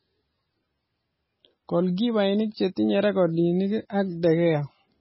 Golkipainik che tinye rekodinik ak de gea